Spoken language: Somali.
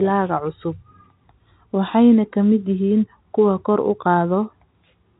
jilaga cusub, waxayna kamid yixiin kuwa kor uqado